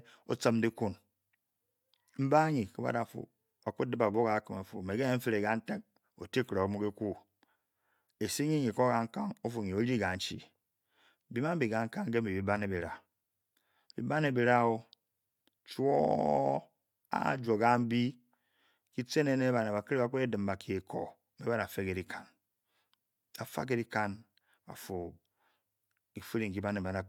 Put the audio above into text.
otchim dikun me-anyi ke baagku dim abon ke-kim bafu me ke nfere otu-ekruk mu kiku. ese nyi-nyi ko kan-kan osie ngi ojii biem-chi biem abi kan-kan ke bii ba ne bira. mbi bane bira o chuo. ajuo kambi kitchen ene ne baned bakire ba da kpet bakie eko mbe ba-da-te ke dikan. afa ke dikam bafu etere wei ba da